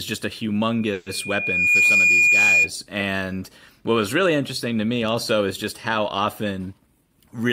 just a humongous weapon for some of these guys. And what was really interesting to me also is just how often really